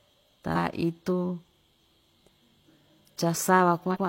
ta vaꞌa itu cha sava kuaꞌa kuaꞌan